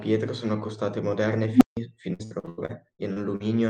pietra sono accostate moderne finestrature in alluminio